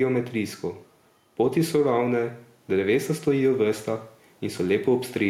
geometrijsko, poti so ravne, drevesa stojijo v vrstah in so lepo